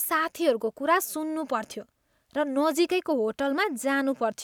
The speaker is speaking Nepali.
साथीहरूको कुरा सुन्नुपर्थ्यो र नजिकैको होटलमा जानुपर्थ्यो।